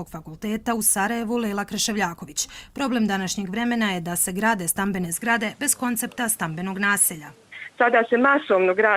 fakulteta u Sarajevu Lejla Kreševljaković. Problem današnjeg vremena je da se grade stambene zgrade bez koncepta stambenog naselja. Sada se masovno grade